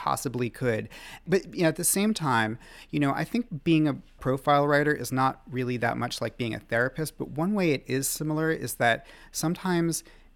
possibly could. But you know, at the same time, you know, I think being a profile writer is not really that much like being a therapist, but one way it is similar is that sometimes